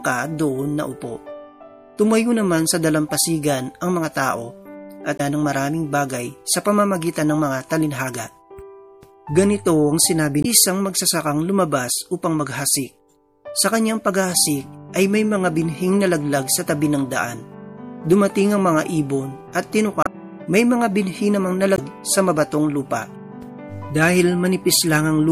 bangka at doon naupo. Tumayo naman sa dalampasigan ang mga tao at ng maraming bagay sa pamamagitan ng mga talinhaga. Ganito ang sinabi isang magsasakang lumabas upang maghasik. Sa kanyang paghasik ay may mga binhing nalaglag sa tabi ng daan. Dumating ang mga ibon at tinuka May mga binhi namang nalaglag sa mabatong lupa. Dahil manipis lang ang